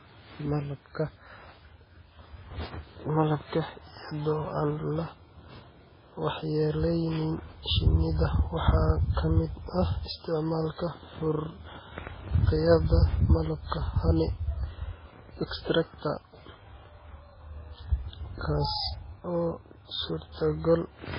malabka iyadoo aan la waxyeelleynin shinnida waxaa ka mid ah isticmaalka faaruqiyaha malabka honey extractor, kaas oo suurtogal